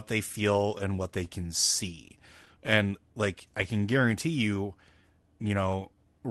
they feel and what they can see. And like I can guarantee you, you know,